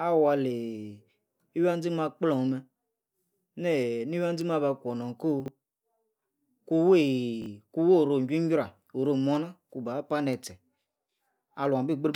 awuo-ali iwia-zi mer akplong mem neh iwia zi mem aba kwono kor ku woru ojri-jra omana kuba pane-tie alu abi gbre